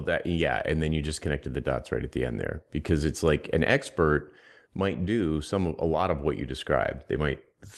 that, yeah. And then you just connected the dots right at the end there because it's like an expert might do some, a lot of what you described. They might mm-hmm.